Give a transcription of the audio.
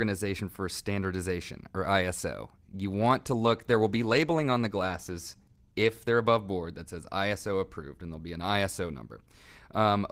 Organization for Standardization, or ISO. You want to look, there will be labeling on the glasses if they're above board that says ISO approved, and there'll be an ISO number. Um,